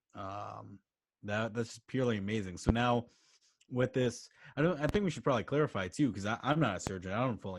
um that that's just purely amazing so now with this i don't i think we should probably clarify too because i'm not a surgeon i don't fully